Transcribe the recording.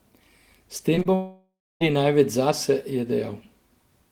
S tem bomo največ zase, je dejal.